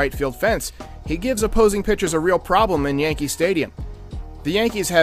right field fence? He gives opposing pitchers a real problem in Yankee Stadium. The Yankees have